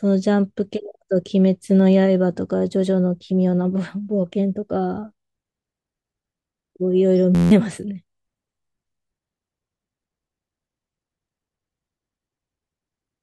のジャンプ系だと鬼滅の刃とか、ジョジョの奇妙な冒冒険とか、こういろいろ見てますね。